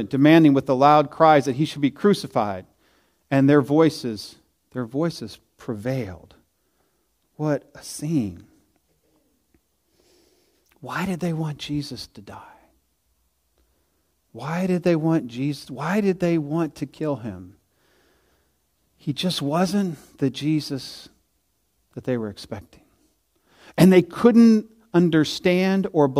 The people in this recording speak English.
demanding with the loud cries that he should be crucified. And their voices, their voices prevailed. What a scene. Why did they want Jesus to die? Why did they want Jesus? Why did they want to kill him? He just wasn't the Jesus that they were expecting. And they couldn't understand or